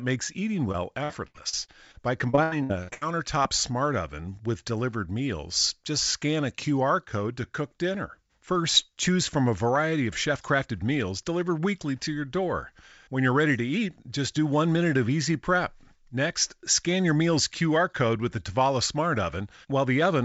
makes eating well effortless. By combining a countertop smart oven with delivered meals, just scan a QR code to cook dinner. First, choose from a variety of chef crafted meals delivered weekly to your door. When you're ready to eat, just do one minute of easy prep. Next, scan your meal's QR code with the Tovala Smart Oven, while the oven